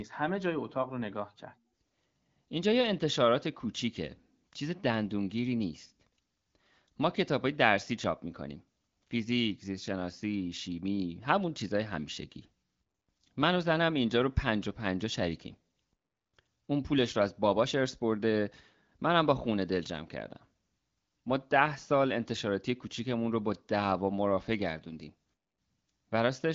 میز همه جای اتاق رو نگاه کرد اینجا یه انتشارات کوچیکه چیز دندونگیری نیست ما کتاب های درسی چاپ میکنیم فیزیک، زیستشناسی، شیمی، همون چیزای همیشگی من و زنم اینجا رو و پنجا شریکیم اون پولش رو از باباش ارث برده منم با خونه دل جمع کردم ما ده سال انتشاراتی کوچیکمون رو با دعوا مرافع گردوندیم و راستش